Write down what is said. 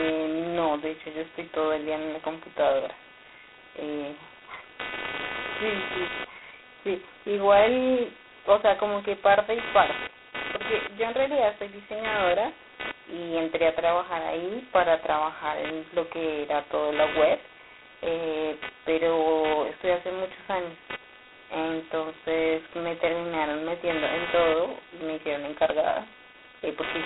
no, de hecho yo estoy todo el día en la computadora. Eh, sí, sí. Sí, igual, o sea, como que parte y parte, porque yo en realidad soy diseñadora y entré a trabajar ahí para trabajar en lo que era todo la web, eh, pero estoy hace muchos años, entonces me terminaron metiendo en todo y me hicieron encargada, eh, porque